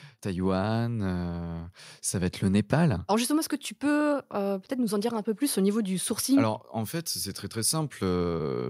Taïwan, ça va être le Népal. Alors justement, est-ce que tu peux peut-être nous en dire un peu plus au niveau du sourcing Alors en fait, c'est très très simple.